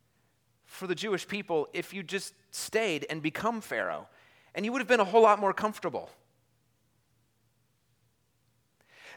for the Jewish people if you just stayed and become Pharaoh, and you would have been a whole lot more comfortable.